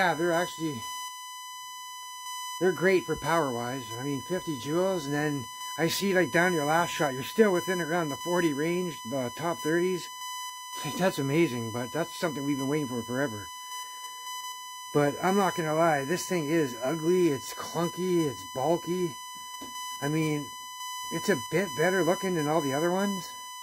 they're actually they're great for power wise. I mean, 50 joules, and then I see like down your last shot, you're still within around the 40 range, the top 30s. Like, that's amazing, but that's something we've been waiting for forever. But I'm not going to lie, this thing is ugly, it's clunky, it's bulky. I mean, it's a bit better looking than all the other ones.